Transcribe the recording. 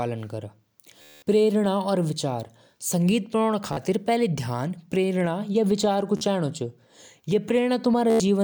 पानी, हल्दी, नमक और मसूर क डालदु। तीन चार सीटी बाद दाल तैयार होलु। ऊपर तड़का लगाण क लिए घी म लहसुन, जीरा